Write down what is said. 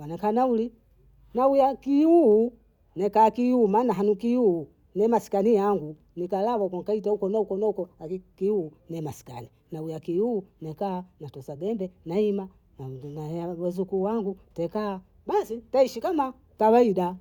nanipa nauli na uyakiu nikakiu maana hanikiu maana sikani yangu nikalala uko nikaita huku na huku na huku aki kiu ni masikani na uya kiu nikaa natosa jembe nalima nandi naya wazuku wangu nitakaa basi nitaishi kama kawaida